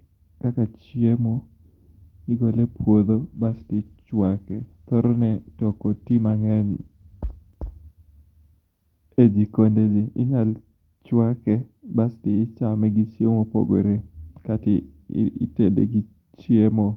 kaka chiemo. Igole e puodho basti ichwake thorone to ok oti mang'eny e jikonde ji. Inyal chwake basti ichame gi chiemo mopogore kata itede gi chiemo